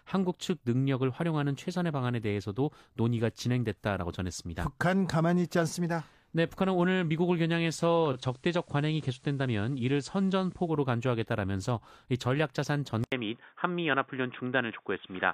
한국 측 능력을 활용하는 최선의 방안에 대해서도 논의가 진행됐다라고 전했습니다. 북한 가만히 있지 않습니다. 네, 북한은 오늘 미국을 겨냥해서 적대적 관행이 계속된다면 이를 선전포고로 간주하겠다라면서 전략자산 전개 및 한미연합훈련 중단을 촉구했습니다.